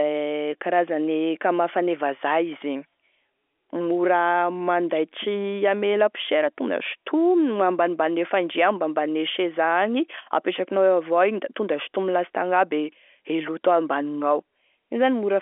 e karazany e kamafa ane vazaha izy igny mora mandaitry ame laposiera tonda sotomigny ambanimbany ne fandria agny ambanimbany e seza agny apetrakinao eo avao igny tonda sitominy lasitagny aby e loto ambany gnao igny zany mora